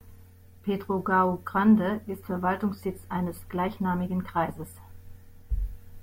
Pedrógão Grande ist Verwaltungssitz eines gleichnamigen Kreises.